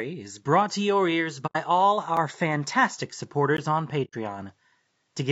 is brought to your ears by all our fantastic supporters on Patreon. To get